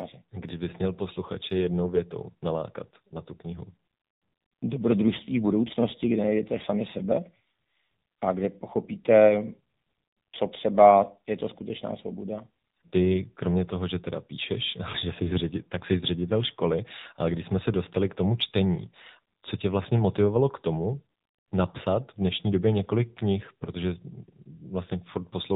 bys měl posluchače jednou větou nalákat na tu knihu? Dobrodružství v budoucnosti, kde nejdete sami sebe a kde pochopíte, co třeba je to skutečná svoboda. Ty, kromě toho, že teda píšeš, že jsi ředit, tak jsi ředitel školy, ale když jsme se dostali k tomu čtení, co tě vlastně motivovalo k tomu, napsat v dnešní době několik knih, protože vlastně furt